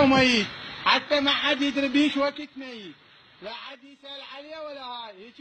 وميت حتى ما حد يدري بيش وقت ميت لا حد يسال عليه ولا هاي هيك